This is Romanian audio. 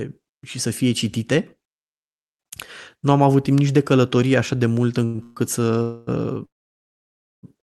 și să fie citite. Nu am avut timp nici de călătorie așa de mult încât să